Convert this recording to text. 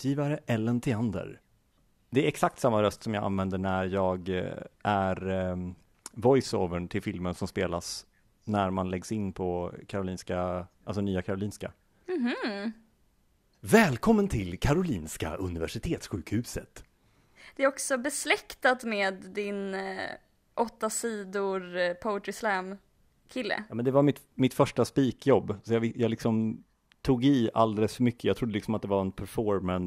utgivare Ellen Theander. Det är exakt samma röst som jag använder när jag eh, är ehm, voiceovern till filmen som spelas när man läggs in på Karolinska, alltså Nya Karolinska. Mm -hmm. Välkommen till Karolinska Universitetssjukhuset! Det är också besläktat med din eh, åtta sidor eh, poetry slam kille. Ja, men det var mitt, mitt första spikjobb, så jag, jag liksom tog i alldeles för mycket. Jag trodde liksom att det var en performance,